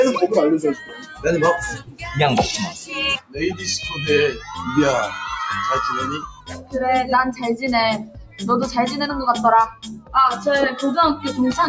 빼는 법을 알려줘야지 빼는 법? 그냥 먹지만 유비야 잘 지내니? 그래 난 잘 지내 너도 잘 지내는 것 같더라 아, 제 고등학교